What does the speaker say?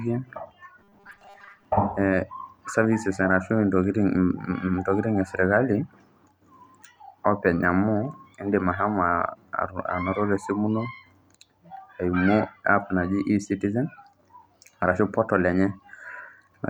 services ashu ntokitin esirkali openy amu indim ashomo anoto tesimu ino eimu app naji ecitizen arashu portal enye .